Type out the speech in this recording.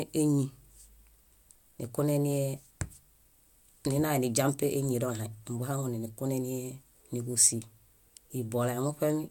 éñi, nikunenie, ninaeniźampe éñi doɭãi. Ambuhaŋune nikunenie níġusi. Ibola muṗe